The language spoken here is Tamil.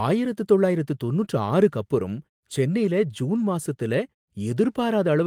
ஆயிரத்து தொள்ளாயிரத்து தொண்ணூற்று ஆறுக்கு அப்புறம் சென்னைல ஜூன் மாசத்துல எதிர்பாராத